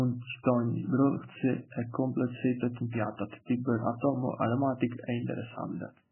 mund të shtojndë ngrohtësi e kompleksitet ndë pjatat, të i bërë ato më aromatike e interesante.